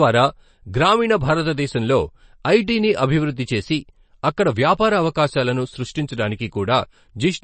ద్వారా గ్రామీణ భారతదేశంలో ఐటిని అభివృద్ధి చేసి, అక్కడ వ్యాపార అవకాశాలను సృష్టించడానికి కూడా జిష్ణు